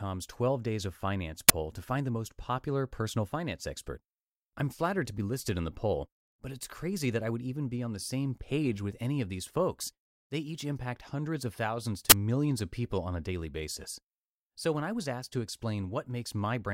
12 Days of Finance poll to find the most popular personal finance expert. I'm flattered to be listed in the poll, but it's crazy that I would even be on the same page with any of these folks. They each impact hundreds of thousands to millions of people on a daily basis. So when I was asked to explain what makes my brand